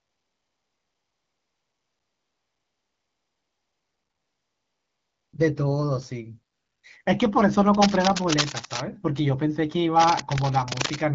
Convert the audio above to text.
de todo, sí. Es que por eso no compré las boletas, ¿sabes? Porque yo pensé que iba como la música